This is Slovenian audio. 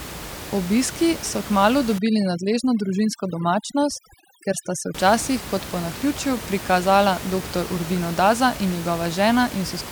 Obiski so kmalu dobili nadležno družinsko domačnost, ker sta se včasih, kot po naključju, prikazala doktor Urbino Daza in njegova žena in so